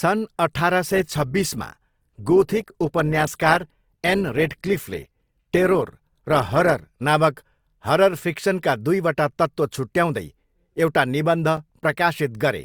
सन् अठार सय छब्बिसमा, गोथिक उपन्यासकार एन रेडक्लिफले 'टेरोर' र 'हरर' नामक हरर फिक्सनका दुईवटा तत्त्व छुट्याउँदै एउटा निबन्ध प्रकाशित गरे।